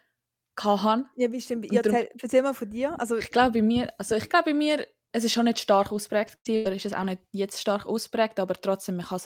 hatte. Ja, wie stimmt. Ja, darum, erzähl mal von dir. Also, ich glaube bei mir, also ich glaube bei mir, es ist schon nicht stark ausprägt gewesen, oder ist es auch nicht jetzt stark ausprägt, aber trotzdem, ich habe so